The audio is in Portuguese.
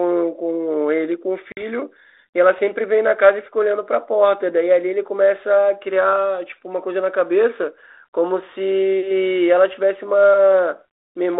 com, com ele e com o filho. E ela sempre vem na casa e fica olhando para a porta. Daí ali ele começa a criar, tipo, uma coisa na cabeça, como se ela tivesse uma memória